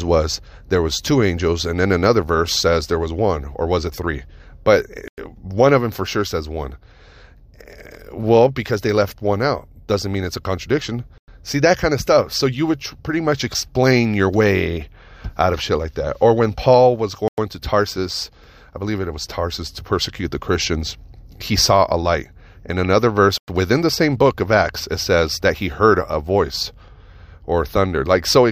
was, there was two angels, and then another verse says there was one, or was it three? But eh, one of them for sure says one. Eh, well, because they left one out. Doesn't mean it's a contradiction. See, that kind of stuff. So you would tr- pretty much explain your way out of shit like that. Or when Paul was going to Tarsus, I believe it was Tarsus to persecute the Christians, he saw a light. In another verse within the same book of Acts, it says that he heard a voice or thunder. Like, so it